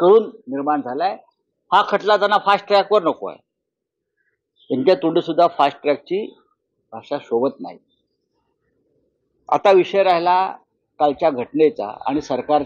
करून निर्माण झालाय हा खटला त्यांना फास्ट ट्रॅकवर नको आहे यांच्या सुद्धा फास्ट ट्रॅकची भाषा शोभत नाही आता विषय राहिला कालच्या घटनेचा आणि सरकारच्या